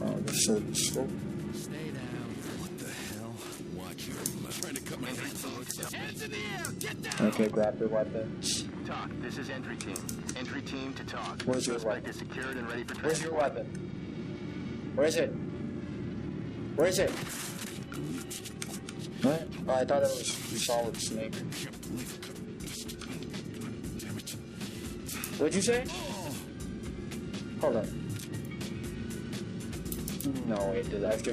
Wow, they're so useful. Okay, grab your weapons. TOC. This is entry team. Entry team to TOC. Where's your Suspect weapon? Is secured and ready for transport. Where's your weapon? Where is it? Where is it? What? Oh, I thought that was solid snake. What'd you say? Hold on. No, wait, dude, I